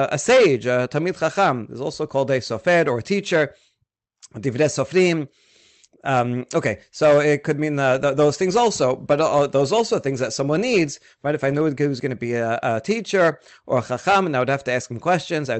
a sage, a talmid chacham is also called a sofer or a teacher. Divrei sofrim, um, okay, so it could mean the, the, those things also, but uh, those also things that someone needs, right? If I knew he was going to be a, a, teacher or a chacham, and I would have to ask him questions, I